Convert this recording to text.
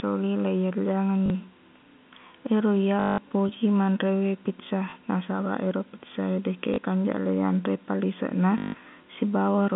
soliq leielliyangengngi ero iyaq luppoji manrewe pizza nasabaq ero pizza e dekke kanjaq leiyanre palliseqna sibawa